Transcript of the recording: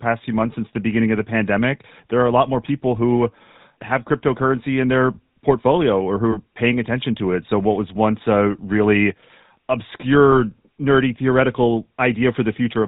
past few months since the beginning of the pandemic. There are a lot more people who have cryptocurrency in their portfolio or who are paying attention to it. So, what was once a really obscure, nerdy, theoretical idea for the future of